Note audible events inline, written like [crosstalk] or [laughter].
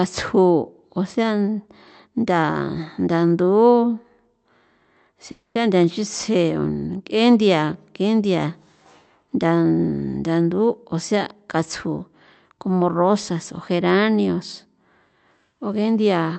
tsju o sea ntha ntha ndo'o sea ntha nchitsje ke nthia ke nthia [noise] ntha nthandu o sea ka tsju como rosas o geranios o ge nthia